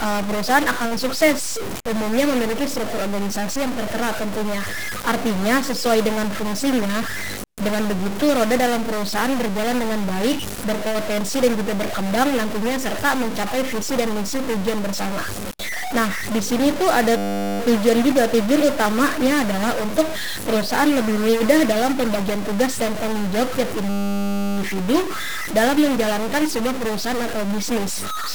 eh, perusahaan akan sukses umumnya memiliki struktur organisasi yang tertera tentunya. Artinya, sesuai dengan fungsinya, dengan begitu roda dalam perusahaan berjalan dengan baik, berpotensi dan juga berkembang nantinya serta mencapai visi dan misi tujuan bersama. Nah, di sini tuh ada tujuan juga. Tujuan utamanya adalah untuk perusahaan lebih mudah dalam pembagian tugas dan tanggung jawab tiap individu dalam menjalankan sebuah perusahaan atau bisnis.